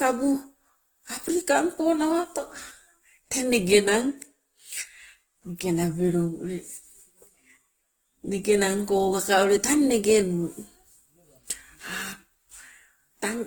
kabu african po nawato teng negenang, negenabilung ule, negenangko ogaka ule tang negenu tang